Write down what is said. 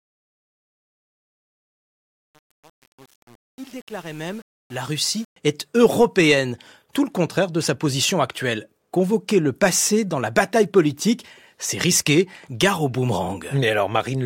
architecture de sécurité et de confiance entre l'Europe et Moscou. Il déclarait même la Russie est européenne. Tout le contraire de sa position actuelle. Convoquer le passé dans la bataille politique, c'est risqué, gare au boomerang. Mais alors Marine